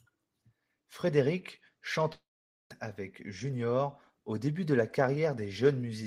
Frederick chante avec Junior au début de la carrière des jeunes